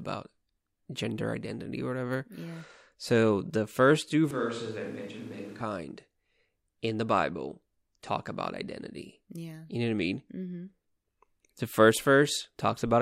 about gender identity or whatever yeah so the first two verses that mention mankind in the Bible talk about identity. Yeah. You know what I mean? Mm-hmm. The first verse talks about